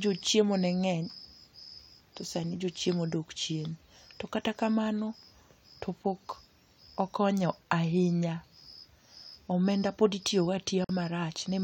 jo chiemo ne ng'eny to sani jo chiemo odok chien. To kata kamano to pok okonyo ahinya, omenda pod itiyo go atiya ma rach ni